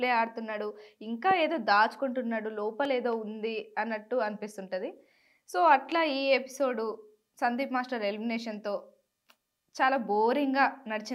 play ఆడుతున్నాడు ఇంకా ఏదో దాచుకుంటున్నాడు లోపల ఏదో ఉంది అన్నట్టు అనిపిస్తుంటుంది సో అట్లా ఈ ఎపిసోడు సందీప్ మాస్టర్ ఎలిమినేషన్తో చాలా బోరింగ్గా నడిచిందని